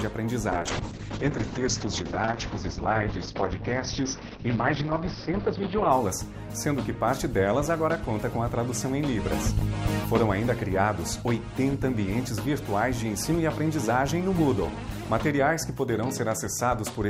de aprendizagem, entre textos didáticos, slides, podcasts e mais de 900 videoaulas, sendo que parte delas agora conta com a tradução em Libras. Foram ainda criados 80 ambientes virtuais de ensino e aprendizagem no Moodle, materiais que poderão ser acessados por